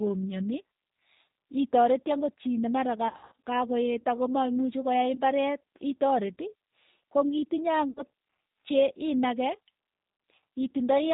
komyani, itoreti ang'ot chii ne mara ka ka koeet ako maimuchi koyai imbaret itoreet, ko ng'itinye ang'ot che inake, itindoi